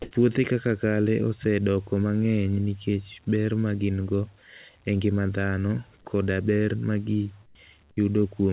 Puothe kaka kale osedoko mang'eny nikech ber ma gin - go e ngima dhano koda ber ma giyudo kuom